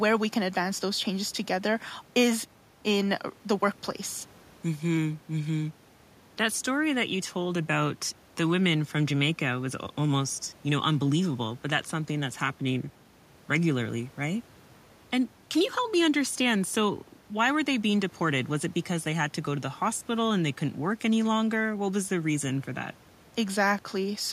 where we can advance those changes together is in the workplace. Mm-hmm, mm-hmm. That story that you told about the women from Jamaica was almost, you know, unbelievable, but that's something that's happening regularly, right? Can you help me understand? So, why were they being deported? Was it because they had to go to the hospital and they couldn't work any longer? What was the reason for that? Exactly.